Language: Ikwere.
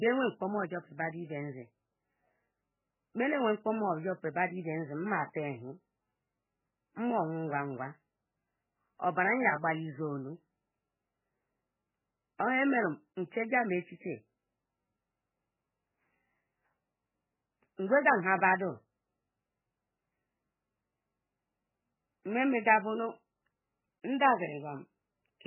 nbewen mkpomo jui pal badun ibenzi menewe mkpojul pal badon iben si nmatal hen nmowong uam quan ogbaran yo gbalizolu ohon meren n-i chegam ache che mgoga m nhan badon han may magal ndaziriga